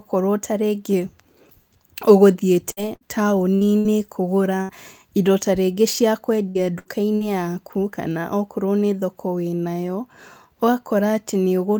Okorwo ta rĩngĩ ũgũthiĩte taũni-inĩ kũgũra indo ta rĩngĩ cia kwendia nduka-inĩ, yaku kana okorwo nĩ thoko wĩ nayo. Ũgakora atĩ nĩ